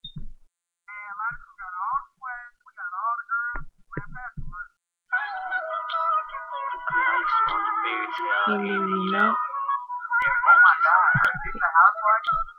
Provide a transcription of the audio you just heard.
And you know, oh